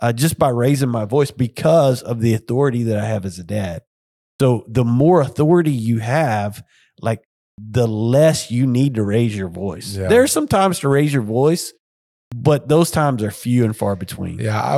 uh, just by raising my voice because of the authority that I have as a dad. So the more authority you have, like the less you need to raise your voice. Yeah. There are some times to raise your voice, but those times are few and far between. Yeah, I